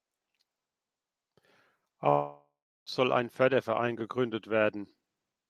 soll ein Förderverein gegründet werden.